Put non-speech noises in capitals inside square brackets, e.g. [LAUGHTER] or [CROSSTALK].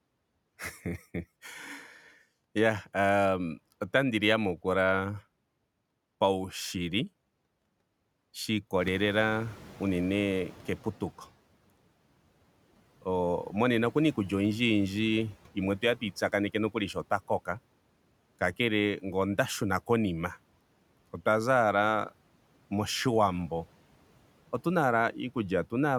[LAUGHS] iyaa aa otandi li yamukula paushili shiikolelela unene keputuko. o monena okuna iikulya oyindji yindji yimwe otweya nokuli tuyi tsakaneke sho twa koka. Kakele ngele onda shuna konima otwa za owala moshiwambo otuna owala iikulya otuna